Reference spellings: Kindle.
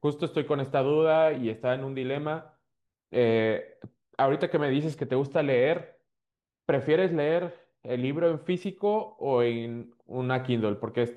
justo estoy con esta duda y estaba en un dilema. Eh, ahorita que me dices que te gusta leer, ¿prefieres leer el libro en físico o en una Kindle? Porque